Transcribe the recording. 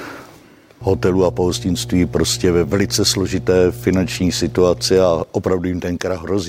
hotelů a pohostinství prostě ve velice složité finanční situaci a opravdu jim krach hrozí.